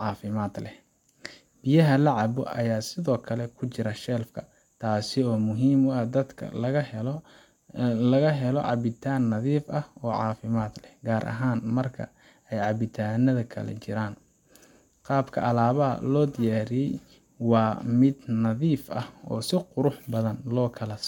caafimaad leh. Biyaha la cabo ayaa sidoo kale ku jira shelf ka, taasoo muhiim u ah in dadka laga helo cabitaan nadiif ah oo caafimaad leh, gaar ahaan marka ay cabitaannada kale jiraan. Qaabka alaabaha loo diyaariyey waa mid nadiif ah oo si qurux badan loo kala